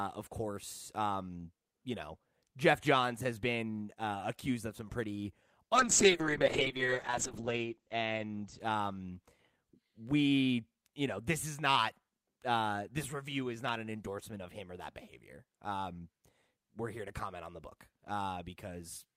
of course, um, you know, Geoff Johns has been uh, accused of some pretty unsavory behavior as of late, and um, we, you know, this is not uh, this review is not an endorsement of him or that behavior. Um, we're here to comment on the book uh, because